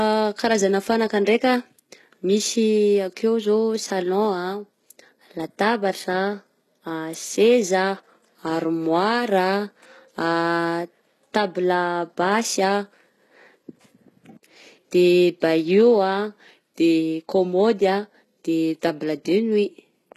Karazana fanaka ndraiky a: misy akeo zao salon, latabatra, seza, armoara table basy, de bahut a, de kômody, de table de nuit.